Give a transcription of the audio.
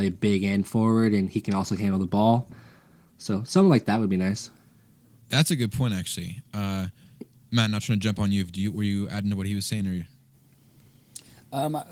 big and forward, and he can also handle the ball. So someone like that would be nice. That's a good point, actually. Uh, Matt, not trying to jump on you. Do you were you adding to what he was saying, or you? Um,